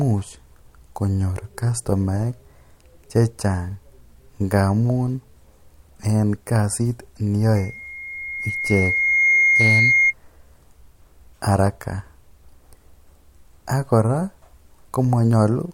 konyor kastomaek che chang ngamun en kasit neyoe ichek en haraka ak kora komonyolu